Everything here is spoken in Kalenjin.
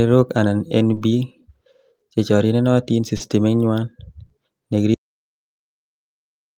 chererok anan en biik chechorirenotin system inywan negiringdoi